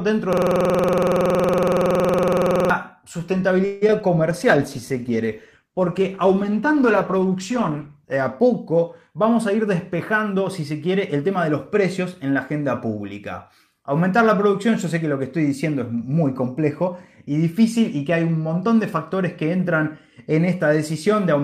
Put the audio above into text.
dentro la sustentabilidad comercial, si se quiere, porque aumentando la producción de eh, a poco, vamos a ir despejando, si se quiere, el tema de los precios en la agenda pública. Aumentar la producción, yo sé que lo que estoy diciendo es muy complejo y difícil y que hay un montón de factores que entran en esta decisión de